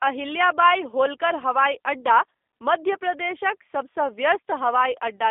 अहिल्याबाई होल्कर हवाई अड्डा मध्य प्रदेशक सभसँ व्यस्त हवाई अड्डा